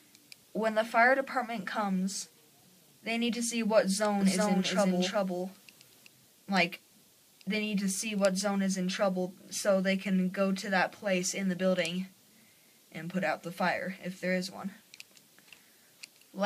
when the fire department comes, they need to see what zone is in trouble. Like, they need to see what zone is in trouble so they can go to that place in the building and put out the fire if there is one.